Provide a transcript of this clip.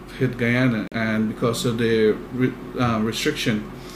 hit Guyana, and because of the re uh, restriction,